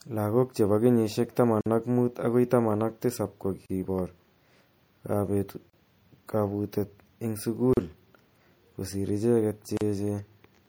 Lagok chepo kenyishek taman ak mut akoi taman ak tisap ko kipor kaputet ing sukul ko sir icheket che echen.